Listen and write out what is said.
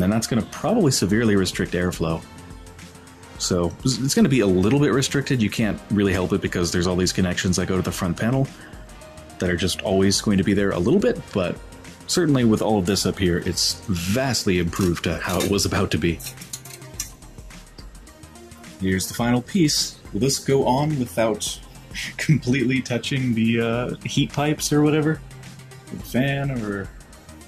then that's gonna probably severely restrict airflow. So it's going to be a little bit restricted. You can't really help it because there's all these connections that go to the front panel that are just always going to be there a little bit, but certainly with all of this up here, it's vastly improved to how it was about to be. Here's the final piece. Will this go on without completely touching the uh, heat pipes or whatever? The fan or